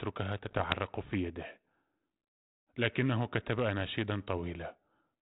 يتركها تتعرق في يده لكنه كتب أناشيدا طويلة